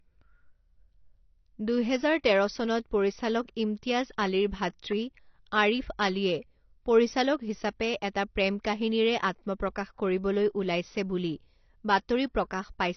দুহেজাৰ তেৰ চনত পৰিচালক ইমতিয়াজ আলীৰ ভাতৃ আৰিফ আলীয়ে পৰিচালক হিচাপে এটা প্ৰেম কাহিনীৰে আত্মপ্ৰকাশ কৰিবলৈ ওলাইছে বুলি বাতৰি প্ৰকাশ